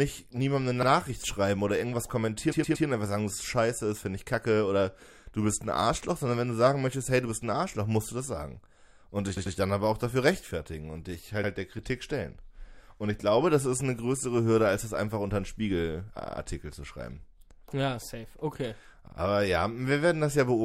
nicht niemandem eine Nachricht schreiben oder irgendwas kommentieren, einfach sagen, es ist scheiße, das finde ich kacke oder du bist ein Arschloch, sondern wenn du sagen möchtest, hey, du bist ein Arschloch, musst du das sagen. Und dich dann aber auch dafür rechtfertigen und dich halt der Kritik stellen. Und ich glaube, das ist eine größere Hürde, als das einfach unter einen Spiegelartikel zu schreiben. Ja, safe. Okay. Aber ja, wir werden das ja